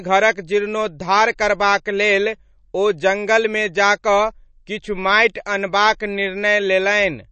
घरक जीर्णोद्धार करबाक लेल, ओ जङ्गलमे जा कऽ किछु माटि अनबाक निर्णय लेलनि।